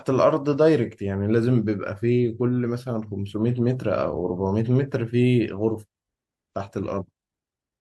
الأرض دايركت يعني لازم بيبقى في كل مثلا 500 متر أو 400 متر في غرفة تحت الأرض